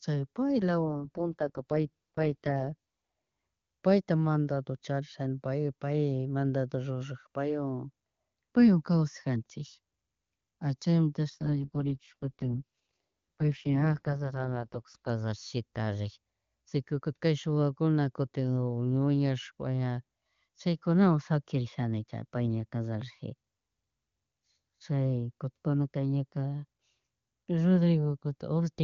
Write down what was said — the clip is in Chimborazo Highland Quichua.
chay paylawan puntaka pay, payta, payta mandado charisha pay, pay mando rurack, paywan, paywna kawsadorjanchik, ari chaymantash ari purikushpaka payshpish ña kasharanata tukushka, kasharash, shitash riji, chika kutin kashuy wawakuna kutin wiñarishpa ña chaykunawan shaquirishanika pay ña kasharijika. Chay cutin, kunanka ñuka Rodrigoka ultimo,